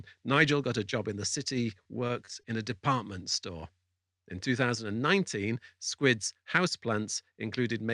Nigel got a job in the city, works in a department store. In 2019, Squid's Houseplants included